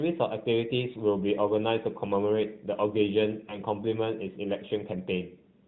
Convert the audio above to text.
of activities will be organised to commemorate the occasion and complement its election campaign